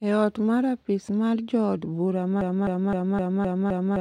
e ot mar apis mar jo od bura ma